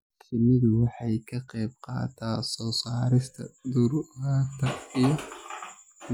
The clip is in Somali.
Shinnidu waxay ka qayb qaadataa soo saarista khudaarta iyo